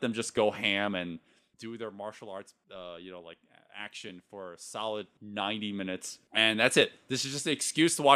them just go ham and do their martial arts, uh, you know, like action for a solid 90 minutes. And that's it. This is just an excuse to watch